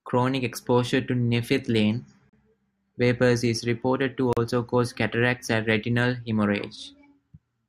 Chronic exposure to naphthalene vapors is reported to also cause cataracts and retinal hemorrhage.